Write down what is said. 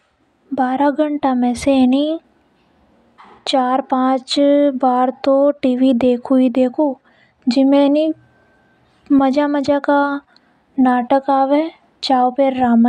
बारह घंटा में से चार पांच बार तो टीवी देखूं ही देखू। मु ज्यादातर वे चैनल देखूं जीमें सबसे ज्यादा रामायण,